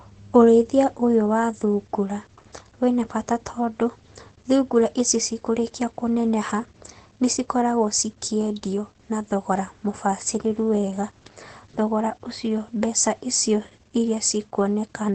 Ũrĩithia ũyũ wa thungura wĩna bata tondũ, thungura ici cikũrĩkia kũneneha, nĩcikoragwo cikĩendio, na thogora mũbacĩrĩru wega, thogora ũcio, mbeca icio irĩa cikuonekana,